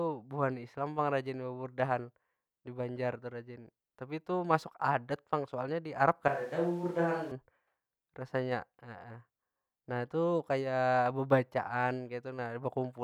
buhan islam pang rajin beburdahan, di banjar tu rajin. Tapi tu masuk adat pang, soalnya di arab kadeda beburdahan, rasanya. Nah tu kaya bebacaan kaytu nah bekumpulan